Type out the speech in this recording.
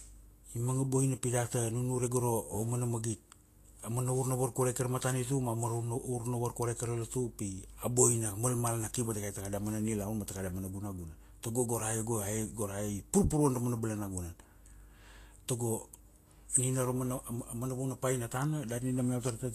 I manga boina pi data nunure go ra, aumana magit. Aumana ur na varkurai kaira matanitu ma mana ur na varkurai kai ra latu pi, a boina a malmal na ki vatikai ta kada mana nilaun ma takada mana gunagunan. Tago gora e go a e gora i purpuruan ramana balangunanTago, nina raman, amana, mana vunapaina tana dari nam iau tar